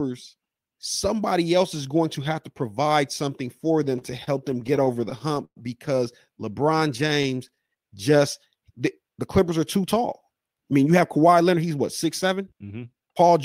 somebody else is going to have to provide something for them to help them get over the hump because LeBron James just the, the Clippers are too tall. I mean, you have Kawhi Leonard, he's what six mm-hmm. Paul